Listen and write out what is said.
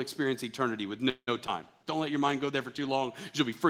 experience eternity with no time. Don't let your mind go there for too long. You'll be freaked